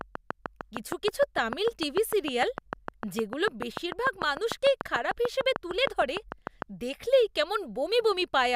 কিছু কিছু Tamil TV serial যেগুলো বেশিরভাগ মানুষকেই খারাপ হিসাবে তুলে ধরে, দেখলেই কেমন বমি বমি পায়